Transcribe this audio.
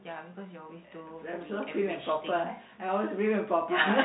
uh I'm so prim and proper I always prim and proper